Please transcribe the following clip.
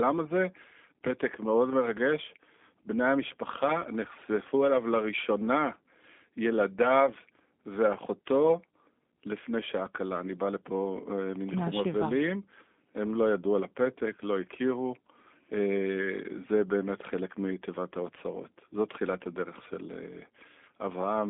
הזה, פתק מאוד מרגש. בני המשפחה נחשפו אליו לראשונה, ילדיו ואחותו, לפני שעה קלה. אני בא לפה אה, מניחום אבלים, הם לא ידעו על הפתק, לא הכירו. אה, זה באמת חלק מתיבת האוצרות. זו תחילת הדרך של אה, אברהם.